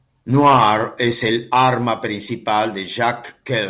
Noire es el arma principal de Jack